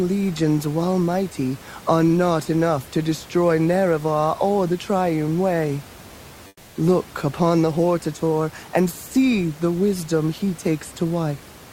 legions, while mighty, are not enough to destroy Nerevar or the Triune Way. Look upon the Hortator and see the wisdom he takes to wife.